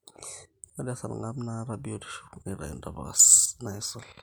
ore esarngab naataa biotisho nitayu ntapuka naisul